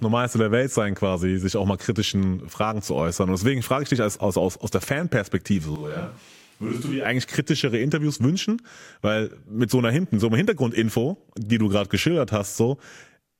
Normalste der Welt sein, quasi, sich auch mal kritischen Fragen zu äußern. Und deswegen frage ich dich als, aus, aus, aus der Fanperspektive so, ja. Würdest du dir eigentlich kritischere Interviews wünschen? Weil mit so einer hinten, so einer Hintergrundinfo, die du gerade geschildert hast, so,